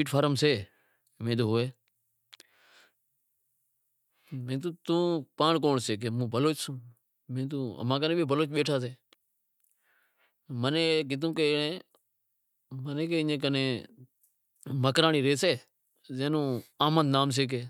فارم سے؟ میں کہیو ہوئے، میں کہیو توں پانڑ کونڑ سے؟ تو کہے ہوں بلوچ ساں، میں کہیو اماں کنیں بھی بلوچ بیٹھا سے، منیں کہیدو کہ ایئں کنیں مکرانڑی رہیسے جینوں احمد نام سے